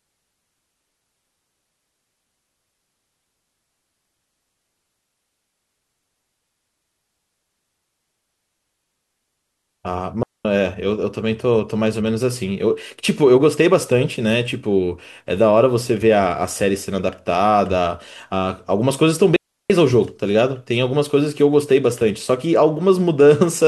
Ah, mano, é, eu, eu também tô, tô mais ou menos assim. Eu, tipo, eu gostei bastante, né? Tipo, é da hora você ver a, a série sendo adaptada. a- algumas coisas estão bem fiéis ao jogo, tá ligado? Tem algumas coisas que eu gostei bastante. Só que algumas mudanças